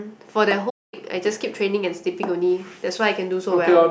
for that whole week I just keep training and sleeping only that's why I can do so well